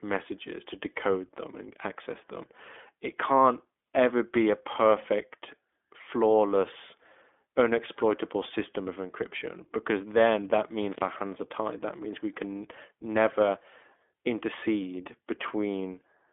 messages, to decode them and access them. It can't ever be a perfect, flawless, unexploitable system of encryption because then that means our hands are tied. That means we can never intercede between